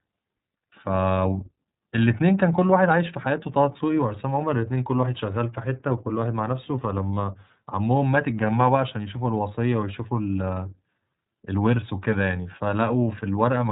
ف الاتنين كان كل واحد عايش في حياته طه دسوقي وعصام عمر الاتنين كل واحد شغال في حتة وكل واحد مع نفسه فلما عمهم مات اتجمعوا بقى عشان يشوفوا الوصية ويشوفوا ال- الورث وكده يعني فلقوا في الورقة